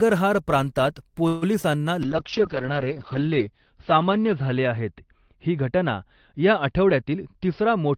प्रांतात पोलिसांना लक्ष्य करणारे हल्ले सामान्य झाले आहेत, ही घटना या आठवड्यातील तिसरा मोठा